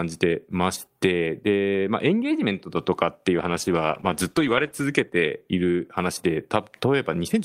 じてまして、で、まあ、エンゲージメントだとかっていう話は、まあ、ずっと言われ続けている話で、た、例えば2016